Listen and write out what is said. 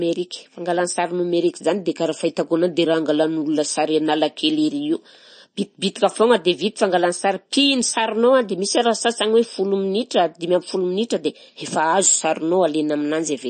nomeriky, fangalan-sary nomeriky zany dia karaha fahitako anany dia raha angalan'olona sary Analakely ery io, bitibitika foagna dia vita fangalany sary, pihiny sarinao a dia misy ara sasany hoe folo minitra, dimy amby folo minitra dia efa azo sarinao, alena aminanjy avy